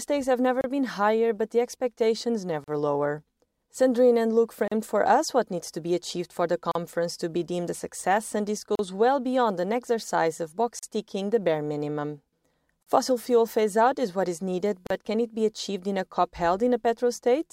stakes have never been higher, but the expectations never lower. Sandrine and Luke framed for us what needs to be achieved for the conference to be deemed a success, and this goes well beyond an exercise of box ticking the bare minimum. Fossil fuel phase out is what is needed, but can it be achieved in a COP held in a state?